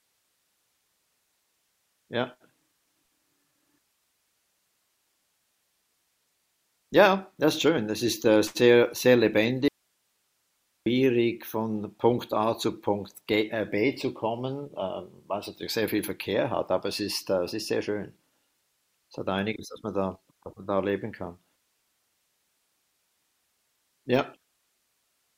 ja. Ja, das ist schön. Das ist äh, sehr, sehr lebendig, schwierig von Punkt A zu Punkt G, äh, B zu kommen, äh, weil es natürlich sehr viel Verkehr hat, aber es ist, äh, es ist sehr schön. Es hat einiges, dass man da, dass man da leben kann. Ja.